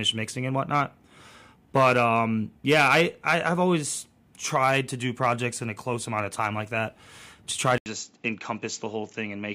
finish mixing and whatnot. But um, yeah, I, I I've always tried to do projects in a close amount of time like that to try to just encompass the whole thing and make